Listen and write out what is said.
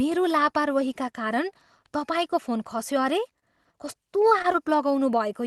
मेरो लापरवाहीका कारण तपाईँको फोन खस्यो अरे? कस्तो आरोप लगाउनुभएको